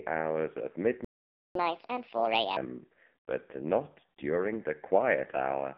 hours of midnight and 4 a.m., but not during the quiet hour,